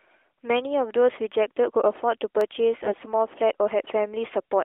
many of those rejected could afford to purchase a small flat or had family support